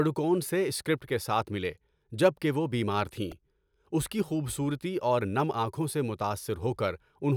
پڈوکون سے اسکرپٹ کے ساتھ ملے جبکہ وہ بیمار تھیں، اس کی خوبصورتی اور نم آنکھوں سے متاثر ہو کر انہوں